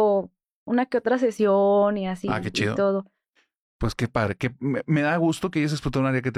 una que otra sesión y así. Ah, qué chido. Y todo. Pues qué padre, que me, da gusto que hayas explotado un área que te